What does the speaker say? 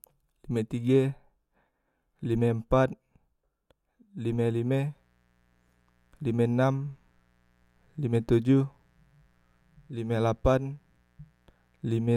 lime tige, lime empat, lime lime, lime enam, lime tojoh, lime lapan, lime